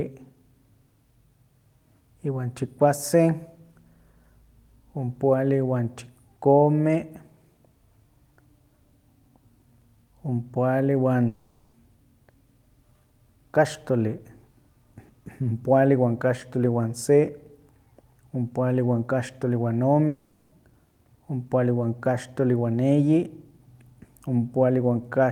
iwan chikuasen, ompoalli iwan chikome, ompoalli iwan kaxtoli, ompoalli iwan kaxtoli iwan se, ompoalli iwan kaxtoli iwan ome, ompoalli iwan kaxtoli iwan eyi, ompoalli iwan